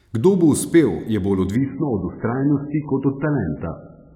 Kdo bo uspel, je bolj odvisno od vztrajnosti kot od talenta!